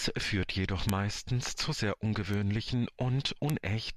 führt jedoch meistens zu sehr ungewöhnlichen und unecht